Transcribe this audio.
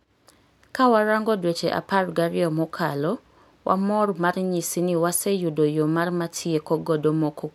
Ka warango dweche apar gariyo mokalo, wamor mar nyisi ni wase yudo yoo mar matieko godo moko